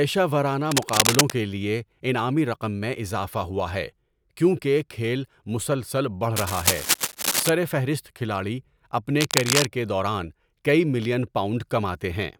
پیشہ ورانہ مقابلوں کے لیے انعامی رقم میں اضافہ ہوا ہے کیونکہ کھیل مسلسل بڑھ رہا ہے، سرفہرست کھلاڑی اپنے کیریئر کے دوران کئی ملین پاؤنڈ کماتے ہیں۔